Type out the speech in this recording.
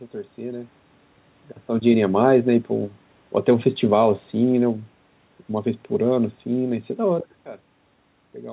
a torcer, né? Gastar um dinheirinho a mais, né? Ir pra um, ou até um festival, assim, né? Uma vez por ano, assim, né? Isso é da hora, né, cara? Pegar